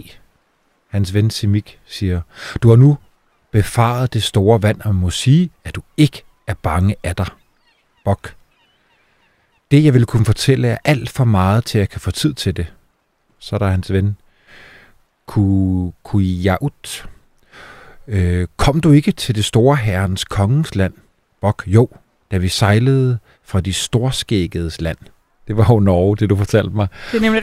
Hans ven Simik siger, du har nu befaret det store vand og må sige, at du ikke er bange af dig. Bok det, jeg vil kunne fortælle, er alt for meget til, at jeg kan få tid til det. Så er der hans ven. Ku, Kujaut. Øh, kom du ikke til det store herrens kongens land? Bok, jo, da vi sejlede fra de storskæggedes land. Det var jo Norge, det du fortalte mig. Det er nemlig